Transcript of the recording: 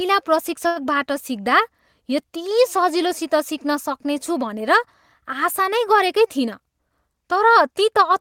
प्रशिक्षकबाट सिक्दा यति सजिलोसित सिक्न सकिनेछ भनेर आशा नै गरेकै थिइनँ तर ती त